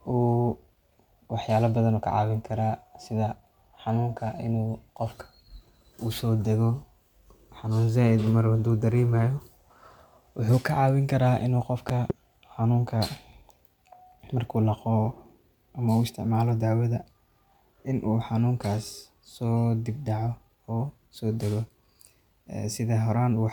la'aan, wuxuu ka heli karaa nasasho degdeg ah marka uu isticmaalo Panadol. Sidoo kale, haddii jirka uu xanuun ku gaaro, ama qofku uu dareemo waxyaabo keeni kara cabsi ama walaac Panadol wuxuu kaalin ka qataa in markuu u laqo uu xanunka so dhiib daco oo so dago sidii horaan u